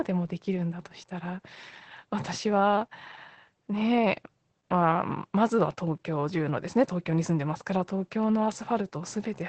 でもできるんだとしたら私はねえまあ、まずは東京中のですね東京に住んでますから東京のアスファルトを全て